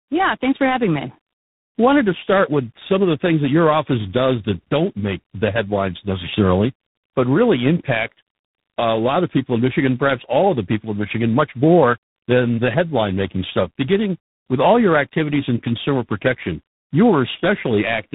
Yeah, thanks for having me. Wanted to start with some of the things that your office does that don't make the headlines necessarily, but really impact a lot of people in Michigan, perhaps all of the people in Michigan, much more than the headline making stuff. Beginning with all your activities in consumer protection, you were especially active